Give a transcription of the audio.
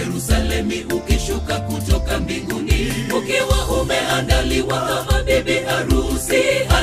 Yerusalemi ukishuka kutoka mbinguni, ukiwa umeandaliwa kama bibi harusi